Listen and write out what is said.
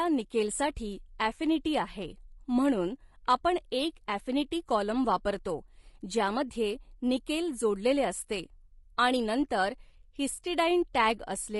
निकेलसाठी affinity आहे म्हणून आपण एक अॕफिनिटी कॉलम वापरतो ज्यामध्ये निकेल जोडलेले असते आणि नंतर हिस्टिडाइन टॅग असलेले